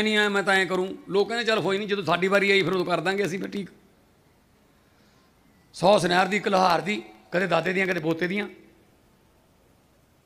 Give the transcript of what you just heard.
ਨਹੀਂ ਐ ਮੈਂ ਤਾਂ ਐ ਕਰੂੰ ਲੋਕ ਕਹਿੰਦੇ ਚਲ ਹੋਈ ਨਹੀਂ ਜਦੋਂ ਸਾਡੀ ਵਾਰੀ ਆਈ ਫਿਰ ਉਹ ਕਰ ਦਾਂਗੇ ਅਸੀਂ ਫਿਰ ਠੀਕ ਸੌ ਸਨਿਆਰ ਦੀ ਕਲਹਾਰ ਦੀ ਕਦੇ ਦਾਦੇ ਦੀਆਂ ਕਦੇ ਬੋਤੇ ਦੀਆਂ